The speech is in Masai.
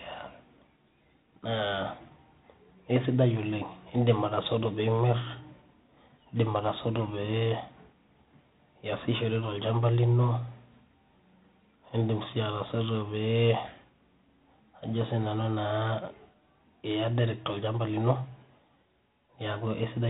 na kesida oleng amu indim atosotu nimir ashu indim atosotu niasishore tolchamba lino naidimbai atasoto peyie iya olchamba lino neaku esidai